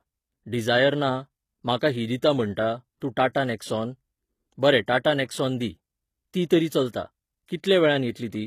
Dzire ना? म्हाका ही दिता म्हणटा, तूं टाटा नेक्सॉन? बरें टाटा नेक्सॉन दी. ती तरी चलता. कितल्या वेळान येतली ती?